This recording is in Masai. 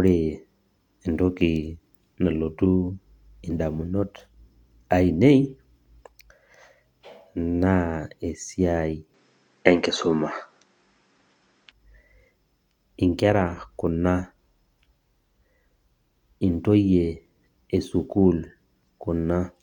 ore entoki nalotu indamunot ainei naa esiai enkisuma . Inkera esukul kuna , intoyie esukul kuna